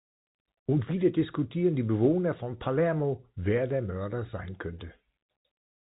Und wieder diskutieren die Bewohner von Palermo, wer der Mörder sein könnte.